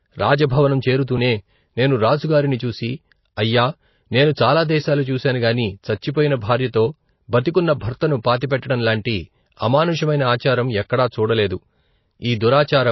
రాజభవనం చేరుతూనే నేను రాజుగారిని చూసి అయ్యా నేను చాలా దేశాలు చూశాను గాని చచ్చిపోయిన భార్యతో బతికున్న భర్తను పాతిపెట్టటంలాంటి అమానుషమైన ఆచారం ఎక్కడా చూడలేదు ఈ దురాచారం